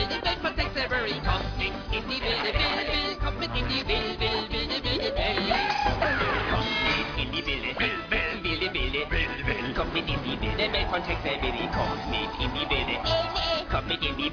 wilde Welt von Saxbury, kommt mit in die wilde, Bill, Bill, kommt mit in die Bill, Bill, wilde, wilde Welt. Kommt mit in die wilde, Bill, wilde, wilde, Bill, Bill, kommt mit in die wilde Welt von Saxbury, kommt mit in die wilde, kommt mit in die